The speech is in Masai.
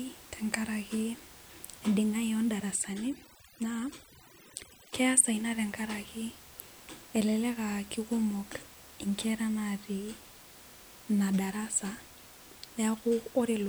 tenkaraki ndingai ondarasani na keasa inabtenkaraki elelek a kekumok nkera natii ina darasa neaku ore